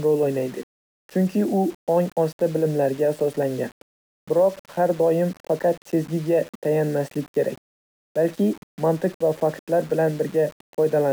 rol o‘ynaydi, chunki u ong osti bilimlarga asoslangan. Biroq, har doim faqat sezgiga tayanmaslik kerak, balki mantiq va faktlar bilan birga foydalanish